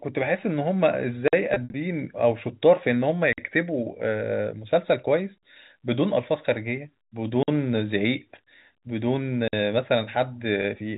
بحس ان هم ازاي قادرين او شطار في ان هم يكتبوا آه، مسلسل كويس بدون الفاظ خارجيه بدون زعيق بدون آه، مثلا حد في